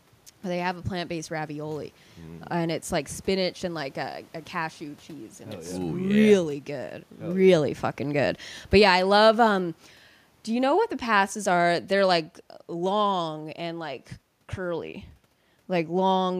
But they have a plant-based ravioli mm. and it's like spinach and like a, a cashew cheese and Hell it's yeah. really yeah. good Hell really yeah. fucking good but yeah i love um do you know what the pastas are they're like long and like curly like long